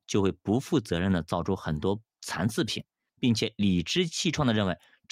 就会不负责任的造出很多残次品，并且理直气壮的认为